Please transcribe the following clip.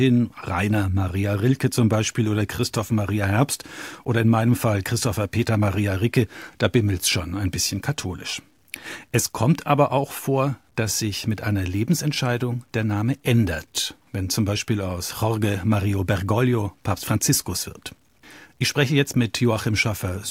hin. Rainer Maria Rilke zum Beispiel oder Christoph Maria Herbst oder in meinem Fall Christopher Peter Maria Ricke. Da bimmelt's schon ein bisschen katholisch. Es kommt aber auch vor, dass sich mit einer Lebensentscheidung der Name ändert, wenn zum Beispiel aus Jorge Mario Bergoglio Papst Franziskus wird. Ich spreche jetzt mit Joachim